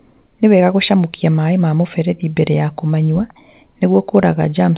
Nĩ wega gũcamũkia maaĩ ma mũberethi mbere ya kũmanyua, nĩguo kũraga germs